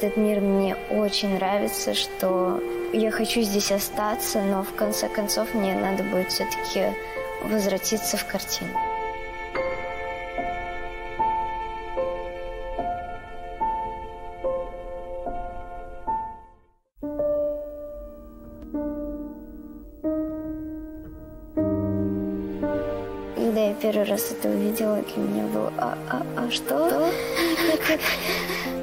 этот мир мне очень нравится, что я хочу здесь остаться, но в конце концов мне надо будет все-таки возвратиться в картину. Когда я первый раз это увидела, для меня было «А, а, а что? Как?»